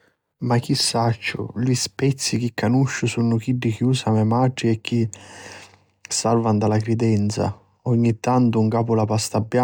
Ma chi sacciu, li spezi chi canusciu sunnu chiddi chi usa me matri e chi sarva nta la cridenza. Ogni tantu 'n capu la pasta